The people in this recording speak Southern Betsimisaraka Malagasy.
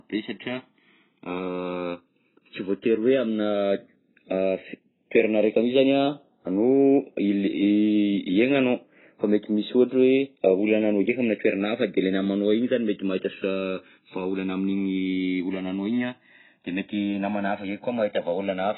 satria tsy voatery hoe aminà fi- toerana raika mi zany an no ile- iaignanao, fa mety misy ohatra hoe olanagnao ndreka aminà toerana hafa de ilay namanao igny zany mety mahita so- an vahaolana amin'igny olananao iny an, de mety namana hafa ndreky koa mahita vahaolana hafa